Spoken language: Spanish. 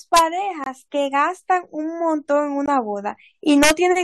parejas que gastan un montón en una boda y no tienen